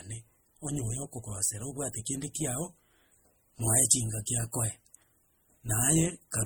onye oyo okogosera obwate kende kiago, moe chingaki akoe, naye karu